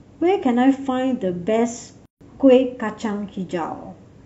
where can I find the best Kuih Kacang hijau